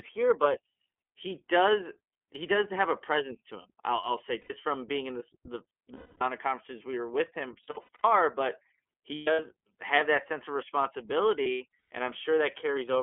here, but he does he does have a presence to him. I'll, I'll say just from being in this, the the amount of conferences we were with him so far, but he does have that sense of responsibility, and I'm sure that carries over